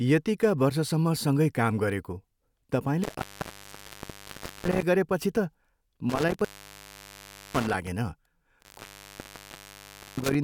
यतिका वर्षसम्म सँगै काम गरेको, तपाईँले गरेपछि त लागेन। गरिन्थ्यो!